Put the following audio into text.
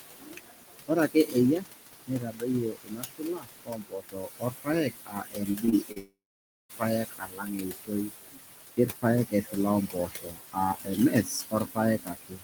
Ore ake eyia neitadoiyie inashula oompoosho orpaek aa MD irpaek alang eishoi oo irpaek eshula ompoosho aa MS orpaek ake aa M.